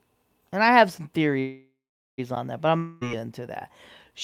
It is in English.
and I have some theories on that, but I'm to get into that,